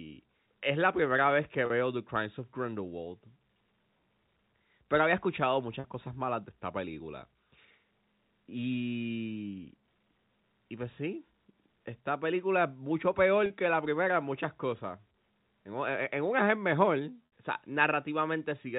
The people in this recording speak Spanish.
es la primera vez que veo The Crimes of Grindelwald. Pero había escuchado muchas cosas malas de esta película. Y y pues sí, esta película es mucho peor que la primera en muchas cosas. En, un e, e, unas mejor. O sea, narrativamente sigue